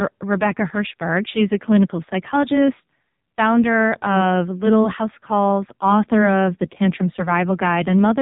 Rebecca Hershberg. She's a clinical psychologist, founder of Little mm-hmm. House Calls, author of The Tantrum Survival Guide, and mother